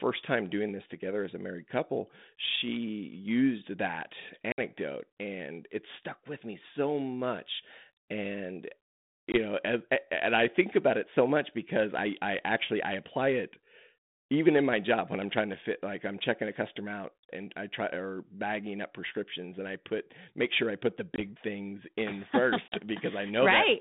first time doing this together as a married couple she used that anecdote and it stuck with me so much and you know as and i think about it so much because i i actually i apply it even in my job when I'm trying to fit, like I'm checking a customer out and I try or bagging up prescriptions and I put make sure I put the big things in first because I know right.